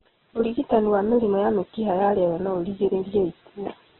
ũrigitani wa mĩrimũ ya mĩkiha ya rĩera noũrigĩrĩrie ikuũ